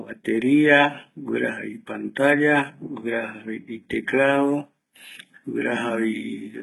bateria, guiraja ipantalla, iteclado, guirajavi